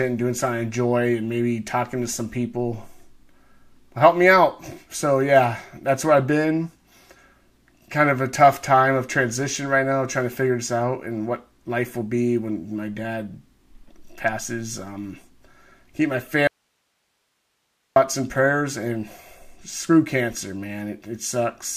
and doing something I enjoy and maybe talking to some people help me out. So yeah, that's where I've been. Kind of a tough time of transition right now, trying to figure this out and what life will be when my dad passes. Um, keep my family thoughts and prayers, and screw cancer, man. It, it sucks,